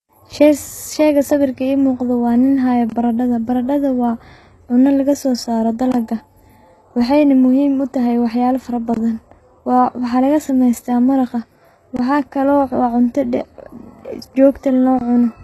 Shega sawirka I muqdo wa nin hayo barada, barada wa cuna lagasosaro dalaga, wxay na muhim u tahay wax yala farabadhan wxa lagasameyta maraqa wxakale wa cunta jotale locuno.